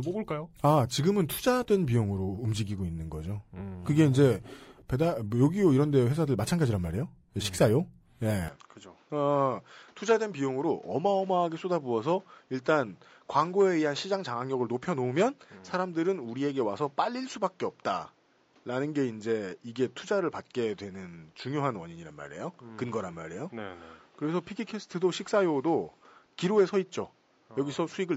뽑을까요? 아, 지금은 투자된 비용으로 움직이고 있는 거죠. 음. 그게 이제 배달 요기요 이런 데 회사들 마찬가지란 말이에요. 식사요. 예. 그죠. 어, 투자된 비용으로 어마어마하게 쏟아부어서 일단 광고에 의한 시장 장악력을 높여 놓으면 음. 사람들은 우리에게 와서 빨릴 수밖에 없다. 라는 게 이제 이게 투자를 받게 되는 중요한 원인이란 말이에요. 음. 근거란 말이에요. 네 그래서 피키캐스트도 식사요도 기로에 서 있죠. 어. 여기서 수익을